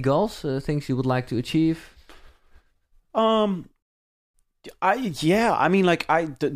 goals uh, things you would like to achieve um I yeah, I mean like I the